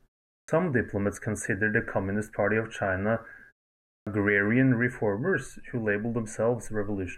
Some diplomats considered the Communist Party of China "agrarian reformers" who labeled themselves